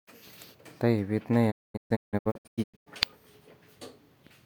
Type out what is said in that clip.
Taipit neyaa mising nebo E.